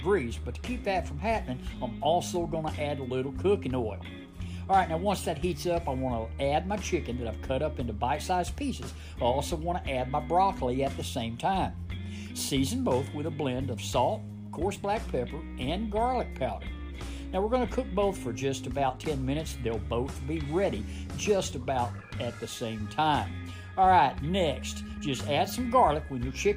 degrees, but to keep that from happening, I'm also going to add a little cooking oil. All right, now once that heats up, I want to add my chicken that I've cut up into bite-sized pieces. I also want to add my broccoli at the same time. Season both with a blend of salt, coarse black pepper, and garlic powder. Now we're going to cook both for just about 10 minutes. They'll both be ready just about at the same time. All right, next, just add some garlic when your chicken